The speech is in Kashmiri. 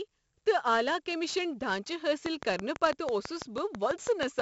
تہٕ اعلی کمیشن ڈھانچہٕ حٲصل کرنہٕ پتہٕ اوسس بہٕ وۄلسنس